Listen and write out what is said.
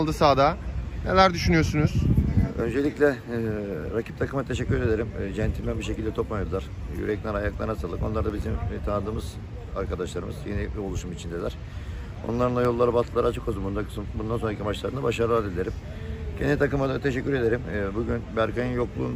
aldı sahada. Neler düşünüyorsunuz? Öncelikle e, rakip takıma teşekkür ederim. E, centilmen bir şekilde top oynadılar. Yürekten ayaklarına sağlık. Onlar da bizim e, tanıdığımız arkadaşlarımız. yine bir oluşum içindeler. Onların da yolları battılar açık olsun. Bundan sonraki maçlarında başarılar dilerim. Kendi takıma da teşekkür ederim. Ee, bugün Berkay'ın yokluğunda